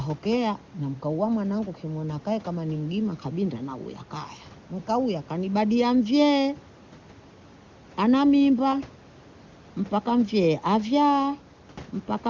wahokea namkahua mwanangu kimwona kae kama ni mgima kabinda nauya kaya, nkauya kanibadia mvyee, ana mimba, mpaka mvyee avyaa, mpaka